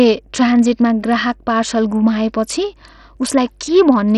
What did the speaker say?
ट्रान्जिटमा ग्राहक पार्सल गुमाएपछि उसलाई के भन्ने